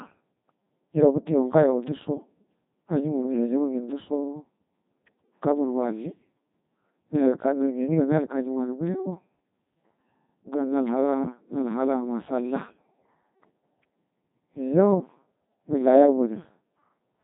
erau gətego ng duso aji ngə məri hayam ngəge ng duso gabuan go alli nabiniga nayal kaji ngə nə bəlingo ganalhala masallah yo layago ada